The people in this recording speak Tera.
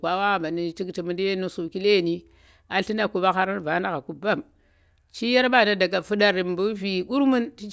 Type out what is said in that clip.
kwang a ɓa nu̱ tu̱ktu̱ mu̱ndi ye nusuki leni a nllu̱na ku ɓa kharang vada gha ku mbam chi yar mɓada daga fu̱dar ɓu vi kurmun tu